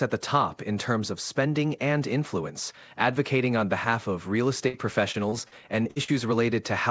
at the top in terms of spending and influence, advocating on behalf of real estate professionals and issues related to